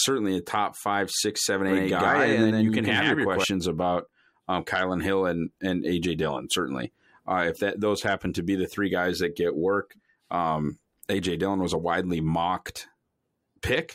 certainly a top five, six, seven, eight guy, and then you can have your questions about um, Kylin Hill and and AJ Dillon certainly. Uh, if that those happen to be the three guys that get work, um, AJ Dillon was a widely mocked pick,